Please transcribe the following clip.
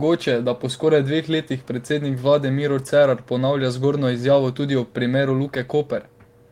mogoče, da po skoraj dveh letih predsednik vlade Miro Cerar ponavlja zgornjo izjavo tudi ob primeru Luke Koper?